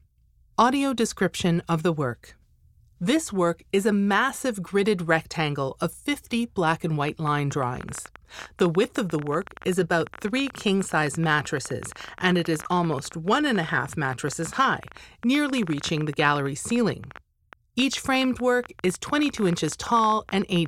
Audio description of the work. This work is a massive gridded rectangle of 50 black and white line drawings. The width of the work is about three king size mattresses, and it is almost one and a half mattresses high, nearly reaching the gallery ceiling. Each framed work is 22 inches tall and